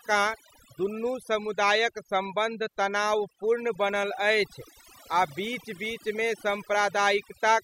जकाँ दुनू समुदायक सम्बन्ध तनावपूर्ण बनल अछि आ बीच बीचमे साम्प्रदायिक